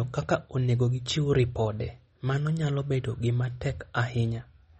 kaka onego gichiw ripode, mano nyalo bedo gima tek ahinya.